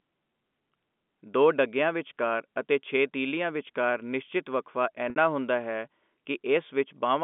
ਦੋ ਡਗਿਆਂ ਵਿਚਕਾਰ ਅਤੇ ਛੇ ਤੀਲ੍ਹੀਆਂ ਵਿਚਕਾਰ ਨਿਸ਼ਚਿਤ ਵਕਫ਼ਾ ਏਨਾ ਹੁੰਦਾ ਹੈ ਕਿ ਇਸ ਵਿੱਚ ਬਾਹਵਾਂ